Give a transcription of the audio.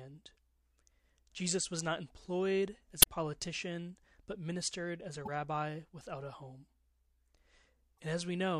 land. Jesus was not employed as politician, but ministered as a rabbi without a home. And as we